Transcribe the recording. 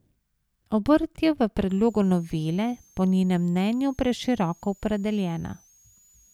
Obrt je v predlogu novele po njenem mnenju preširoko opredeljena.